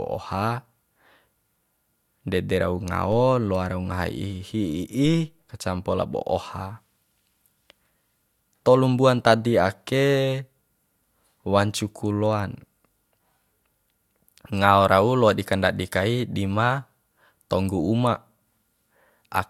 oha ndede rau ngao loa rau ngaha hi'i campo labo oha tolu mbua ntadi ake wancu ku loa na ngao rau loa di kandadi kai dima tonggu uma